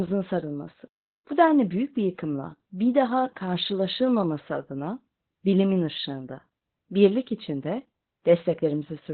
sarılması. Bu denli büyük bir yıkımla bir daha karşılaşılmaması adına bilimin ışığında, birlik içinde desteklerimizi